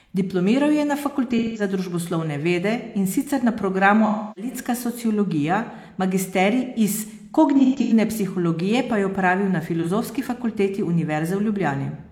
Diplomiral je na Fakulteti za družboslovne vede, in sicer na programu analitska sociologija, magisterij iz kognitivne psihologije pa je opravil na Filozofski fakulteti Univerze v Ljubljani.